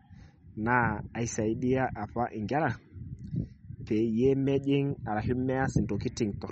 naa aisaidia apa inkera peyie mejing' arashu meas intokitin